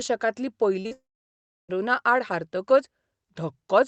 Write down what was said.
विश्वचषकांतली पयलीच कॅमेरूनाआड हारतकच धक्कोच